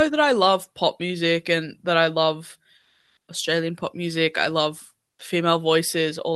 that I love pop music and that I love Australian pop music. I love female voices, all